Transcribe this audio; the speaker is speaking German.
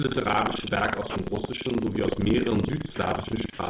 literarische Werke aus dem Russischen sowie aus mehreren südslawischen Sprachen